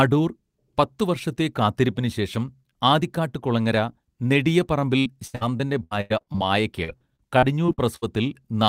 അടൂർ പത്തുവർഷത്തെ കാത്തിരിപ്പിനു ശേഷം ആദിക്കാട്ടുകുളങ്ങര നെടിയപറമ്പിൽ ശാന്തന്റെ ഭാര്യ മായക്ക്‌ കടിഞ്ഞൂൽ പ്രസവത്തിൽ